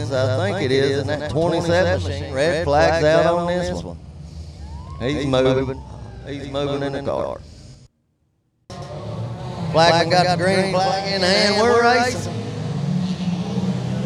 I think it is, in that 27 machine. Red flag's out on this one. He's moving. He's moving in the car. Flagman got the green flag in hand. We're racing.